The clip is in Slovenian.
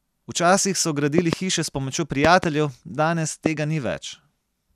Včasih so gradili hiše s pomočjo prijateljev, danes tega ni več ...